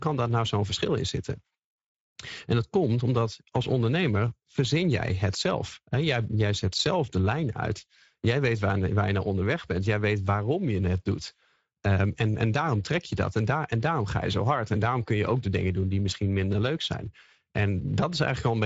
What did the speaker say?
kan daar nou zo'n verschil in zitten? En dat komt omdat als ondernemer verzin jij het zelf. jij, jij zet zelf de lijn uit. Jij weet waar, waar je naar nou onderweg bent. Jij weet waarom je het doet. Ehm, en, en daarom trek je dat. En, daar, en daarom ga je zo hard. En daarom kun je ook de dingen doen die misschien minder leuk zijn. En dat is eigenlijk al een